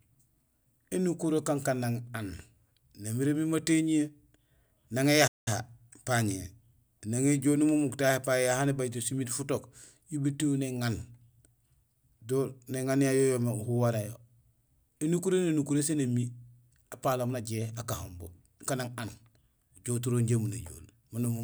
énukuréén kankanang aan; namirémi matéñihé; nang éyaha pañéé, nang éjool numumuk tahé épayo éyaha hani baaj to simiit futook, yo bétiŋul néŋaan; do néŋaan yayu yo yoomé uhú wara yo. Ēnukuréén no nukuréén sén émi apalom najahé akahoom bo kanang aan, ujoow turo injé umu néjool, miin noma